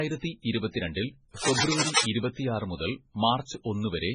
രണ്ടായിരത്തി ഇരുപത്തിരണ്ടില്‍, ഫെബ്രുവരി ഇരുപത്തിയാറ് മുതല്‍ മാര്‍ച്ച് ഒന്ന്‌ വരെ